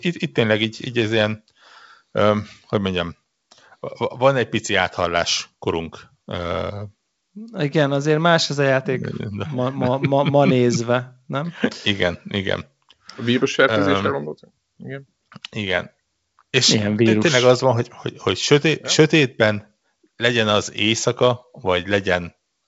itt, itt, tényleg így, így ez ilyen, öm, hogy mondjam, van egy pici áthallás korunk. Öm, igen, azért más ez a játék ma, ma, ma, ma nézve, nem? Igen, igen. A vírus fertőzésre gondoltam? Igen. Igen. És Ilyen vírus. tényleg az van, hogy, hogy, hogy sötét, ja. sötétben legyen az éjszaka, vagy legyen